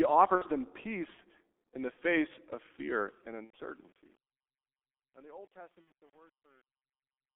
offers them peace in the face of fear and uncertainty. In the Old Testament, the word for peace